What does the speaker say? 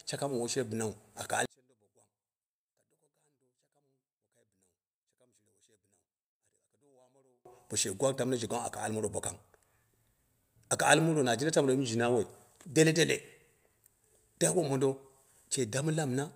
shaka mɨ woi shii bimnau, aka al shendo bo gwang, ka doko gaando shaka m wokai bɨnau, shaka m shire woshe bɨnau aka do wamoro bo she gwang tamno ji gwang, ako do almoro bo kang, aka almoro na jinda tamno ji na wai ji ne dele dele dai wommondo she dame lamɨna,